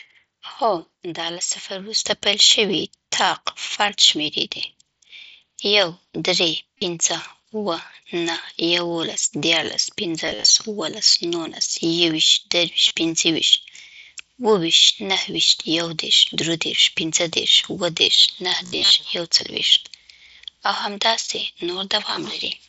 هو، دا له صفر وروسته پیل شوي طاق (فرد) شمېرې دي: یو درې پنځه اووه نهه یولس دیارلس پانزلس اوولس نولس یو ویشت دری ویشت پنځه ویشت اووه ویشت نهه ویشت یو دېرش دری دېرش پنځه دېرش اووه دېرش نهه دېرش یو څلوېښت او همداسې نور دوام لري.